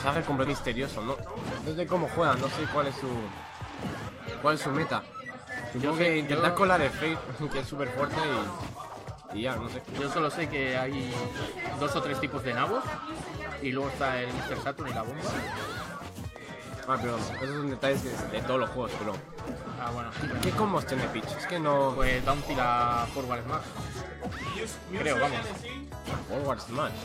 personaje completamente misterioso, ¿no? sé cómo juega, no sé cuál es su... cuál es su meta. Yo que intentas yo... colar el Fade, que es súper fuerte y, ya, no sé. Yo solo sé que hay dos o tres tipos de nabos y luego está el Mr. Saturn y la bomba. Ah, pero esos son detalles de todos los juegos, pero... Ah, bueno. ¿Qué combos tiene Peach? Es que no... Pues da un tira Forward Smash. Creo, vamos. Forward Smash.